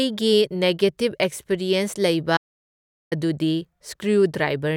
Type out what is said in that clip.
ꯑꯩꯒꯤ negative experience ꯂꯩꯕ ꯑꯗꯨꯗꯤ ꯁꯀ꯭ꯔꯤꯎꯗ꯭ꯔꯥꯏꯕꯔꯅꯤ꯫